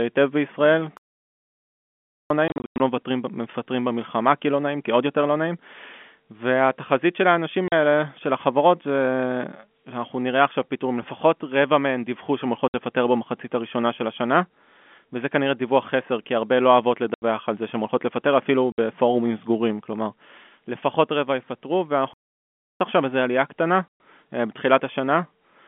היטב בישראל, נעים, גם לא מפטרים, מפטרים במלחמה כי לא נעים, כי עוד יותר לא נעים. והתחזית של האנשים האלה, של החברות, זה שאנחנו נראה עכשיו פיטורים, לפחות רבע מהן דיווחו שהן הולכות לפטר במחצית הראשונה של השנה. וזה כנראה דיווח חסר, כי הרבה לא אוהבות לדווח על זה שהן הולכות לפטר אפילו בפורומים סגורים, כלומר, לפחות רבע יפטרו, ואנחנו עכשיו איזו עלייה קטנה אה, בתחילת השנה,